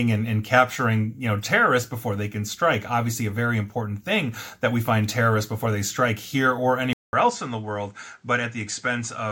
and, and, capturing, you know, terrorists before they can strike. Obviously, a very important thing that we find terrorists before they strike here or anywhere else in the world, but at the expense of,